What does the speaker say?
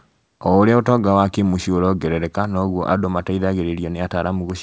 Oũrĩa ũtonga wa kĩ-mũciĩ ũrongerereka noguo andũ mateithagĩrĩrio nĩ ataaramu